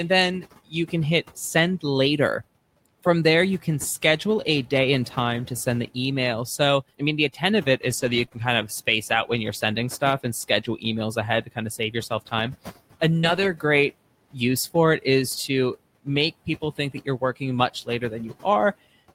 then you can hit send later. From there, you can schedule a day and time to send the email. So, I mean, the intent of it is so that you can kind of space out when you're sending stuff and schedule emails ahead to kind of save yourself time. Another great use for it is to make people think that you're working much later than you are